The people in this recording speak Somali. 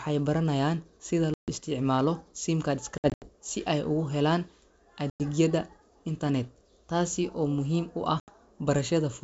waxay baranayaan sida isticmaalo simcard scratch si ay ugu helaan adeegyada internet, taasi oo muhiim u ah barashada fog,